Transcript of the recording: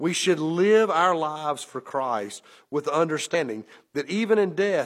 We should live our lives for Christ with the understanding that even in death,